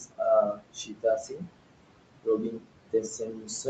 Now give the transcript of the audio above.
Are Jita Singh Robin Tessensohn